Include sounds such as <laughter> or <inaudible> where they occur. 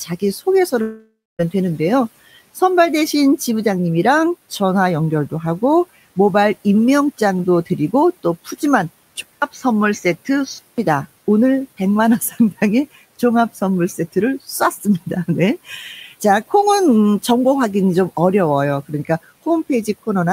자기 소개서를 되는데요. 선발되신 지부장님이랑 전화 연결도 하고 모발 임명장도 드리고 또 푸짐한 종합 선물 세트 쏩니다. 오늘 100만 원 상당의 종합 선물 세트를 쐈습니다. <laughs> 네. 자, 콩은 정보 확인이 좀 어려워요. 그러니까 홈페이지 코너나